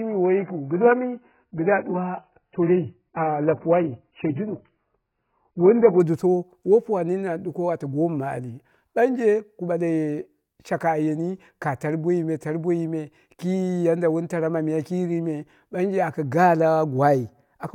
woi yikiu kɨduwa mi kɨdda ɗuwa toroi ah lapuwai she juɗuk wanda bo doto woi puwa nini duƙou ata gomma ali ɓaye ku ɓale shakka a yeni ka tar boiyije tar boiyi me ki yadda wun tara ma miya kiriime, ɓanje aka ga la gwai